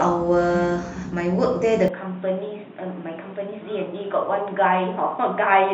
our my work there the companies uh my companies D and D got one guy hor guy